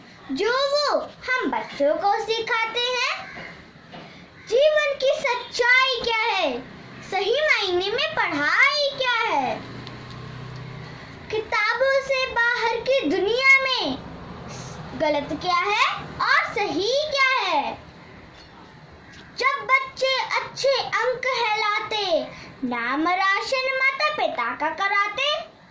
जो वो हम बच्चों को सिखाते हैं जीवन की सच्चाई क्या है सही मायने में पढ़ाई क्या है किताबों से बाहर की दुनिया में गलत क्या है और सही क्या है जब बच्चे अच्छे अंक हैलाते नाम राशन माता पिता का कराते